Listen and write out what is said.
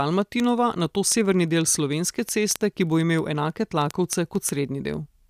Dalmatinova, nato severni del Slovenske ceste, ki bo imel enake tlakovce kot srednji del.